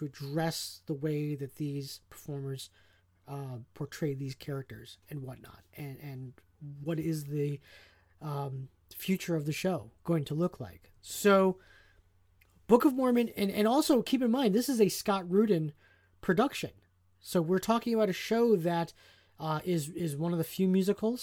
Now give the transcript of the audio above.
address the way that these performers uh, portray these characters and whatnot, and and what is the um, future of the show going to look like? So, Book of Mormon, and, and also keep in mind, this is a Scott Rudin production. So, we're talking about a show that uh, is is one of the few musicals,